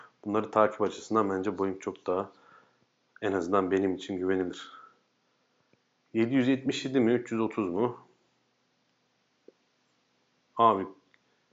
Bunları takip açısından bence Boeing çok daha en azından benim için güvenilir. 777 mi 330 mu? Abi